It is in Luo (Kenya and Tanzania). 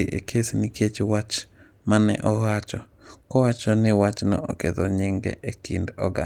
e kes nikech wach ma ne owacho, kowacho ni wachno oketho nyinge e kind